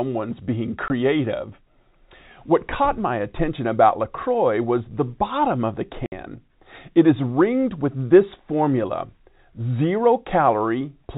someone's being creative. What caught my attention about LaCroix was the bottom of the can. It is ringed with this formula zero calorie